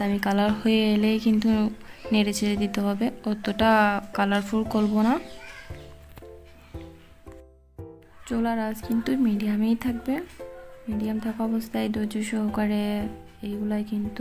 বাদামি কালার হয়ে এলেই কিন্তু নেড়ে চেড়ে দিতে হবে অতটা কালারফুল করব না চোলার আজ কিন্তু মিডিয়ামেই থাকবে মিডিয়াম থাকা অবস্থায় ধৈর্য সহকারে এইগুলাই কিন্তু